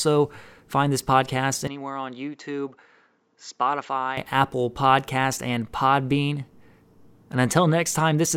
Also, find this podcast anywhere on YouTube, Spotify, Apple Podcast, and Podbean. And until next time, this